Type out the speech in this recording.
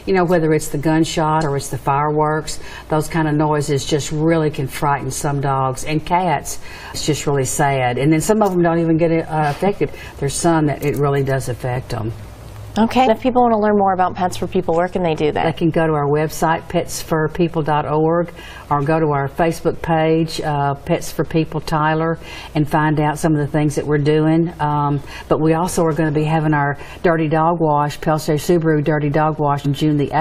you you know, whether it's the gunshots or it's the fireworks, those kind of noises just really can frighten some dogs and cats. it's just really sad. And then some of them don't even get uh, affected there's some that it really does affect them. Okay, if people want to learn more about Pets Fur People, where can they do that? They can go to our website, petsfurpeople.org, or go to our Facebook page, uh, Pets Fur People Tyler, and find out some of the things that we're doing. Um, but we also are going to be having our Dirty Dog Wash, Peltier Subaru Dirty Dog Wash on June the